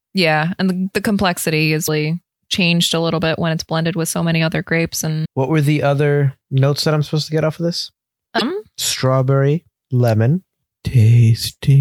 yeah, and the, the complexity is probably changed a little bit when it's blended with so many other grapes. And what were the other notes that I'm supposed to get off of this? Um, strawberry, lemon, Tasting